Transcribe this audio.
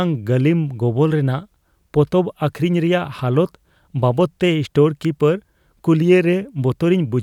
ᱜᱟᱹᱞᱤᱢ ᱜᱚᱵᱚᱞ ᱨᱮᱱᱟᱜ ᱯᱚᱛᱚᱵ ᱟᱹᱠᱷᱨᱤᱧ ᱨᱮᱭᱟᱜ ᱦᱟᱞᱚᱛ ᱵᱟᱵᱚᱫᱛᱮ ᱥᱴᱳᱨ ᱠᱤᱯᱟᱨ ᱠᱩᱞᱤᱭᱮ ᱨᱮ ᱵᱚᱛᱚᱨᱤᱧ